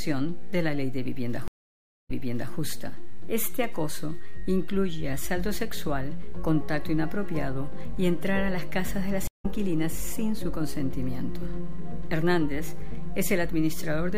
violación de la Ley de Vivienda Justa. Este acoso incluye asalto sexual, contacto inapropiado y entrar a las casas de las inquilinas sin su consentimiento. Hernández es el administrador de